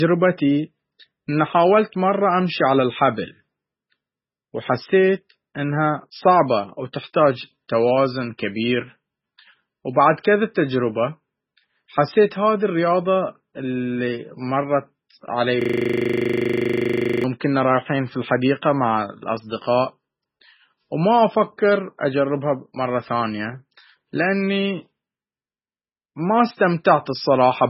تجربتي انه حاولت مرة امشي على الحبل وحسيت انها صعبة وتحتاج توازن كبير وبعد كذا تجربة حسيت هذي الرياضة اللي مرت علي يوم كنا رايحين فيى الحديقة مع الأصدقاء وما افكر اجربها مرة ثانية لاني ما استمتعت الصراحة